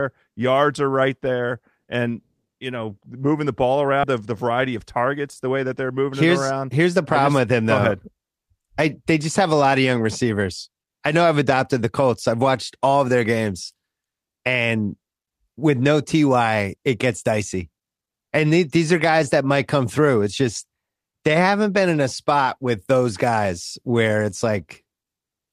Yards are right there. And, you know, moving the ball around. the the variety of targets, the way that they're moving here's, it around. Here's the problem just, with him, though. I They just have a lot of young receivers. I know I've adopted the Colts. I've watched all of their games. And with no TY, it gets dicey. And th- these are guys that might come through. It's just they haven't been in a spot with those guys where it's like,